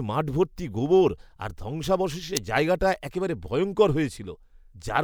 মাঠভর্তি গোবর আর ধ্বংসাবশেষে জায়গাটা একেবারে ভয়ঙ্কর হয়ে ছিল, যার